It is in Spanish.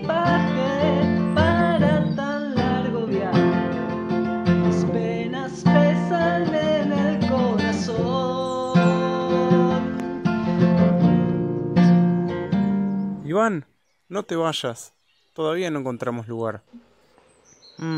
equipaje para tan largo viaje. Mis penas pesan en el corazón. Iván, no te vayas. Todavía no encontramos lugar. Mmm,